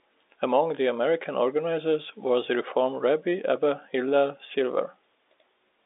Among the American organizers was Reform Rabbi Abba Hillel Silver.